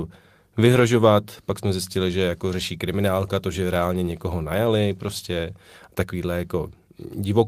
vyhrožovat, pak jsme zjistili, že jako řeší kriminálka to, že reálně někoho najali prostě, takovýhle jako